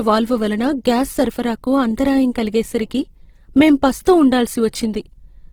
valve వలన gas సరఫరాకు అంతరాయం కలిగేసరికి మేం పస్తు ఉండాల్సి వచ్చింది,